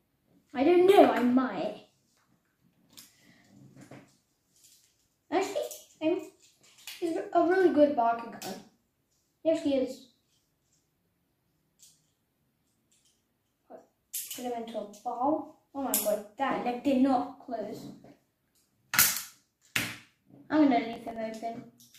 I don't know, I might. Actually, I'm, he's a really good barking card. Yes, he is. Put him into a ball. Oh my god, that did not close. I'm gonna leave him open.